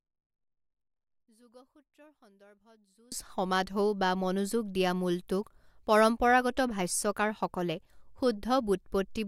যোগসূত্ৰৰ সন্দৰ্ভত যুজ সমাধৌ বা মনোযোগ দিয়া মূলটোক পৰম্পৰাগত ভাষ্যকাৰসকলে শুদ্ধ ব্যুৎপত্তি